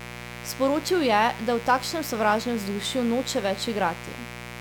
Sporočil je, da v takšnem sovražnem vzdušju noče več igrati.